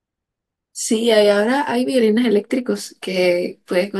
Sí, hay- ahora hay violines eléctricos que puedes